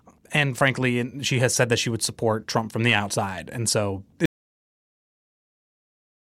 And frankly, she has said that she would support Trump from the outside. And so it